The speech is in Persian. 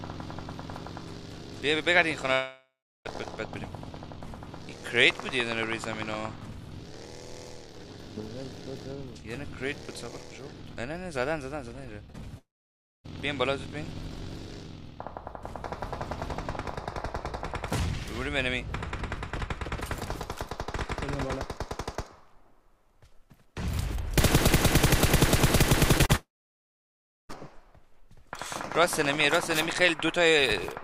بیا بگرد این خانه بد بریم این کریت بودی یه روی زمین یه نه کریت بود سبر شد نه نه نه زدن زدن زدن اینجا بیم بالا زود بیم ببوریم انمی پیم بالا راست انمی راست انمی خیلی دوتای